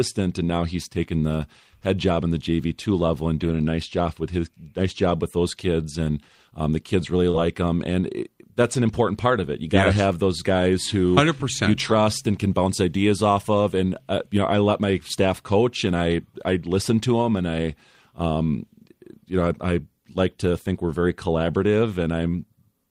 assistant and now he's taken the head job in the JV2 level and doing a nice job with his, nice job with those kids. And um, the kids really like him. And it, that's an important part of it. You got to yes. have those guys who 100%. you trust and can bounce ideas off of. And uh, you know, I let my staff coach, and I I listen to them, and I, um, you know, I, I like to think we're very collaborative, and I'm